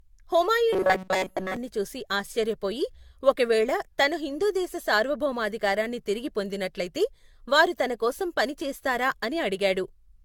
హుమాయున్ వారి పనితనాన్ని చూసి ఆశ్చర్యపోయి, ఒకవేళ తను హిందుదేశ సార్వభౌమాధికారాన్ని తిరిగి పొందినట్లయితే, వారు తన కోసం పని చేస్తారా అని అడిగాడు.